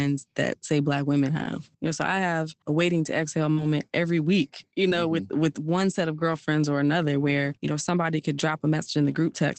friends that say black women have. You know, so I have a waiting to exhale moment every week, you know, mm-hmm. with with one set of girlfriends or another where, you know, somebody could drop a message in the group text